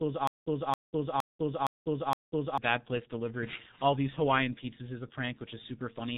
bad place delivered all these Hawaiian pizzas as a prank, which is super funny.